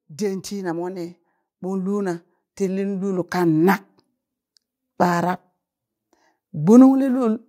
den tin monne ɓon luna ti lin lul kanak ɓa rab gbunungli lul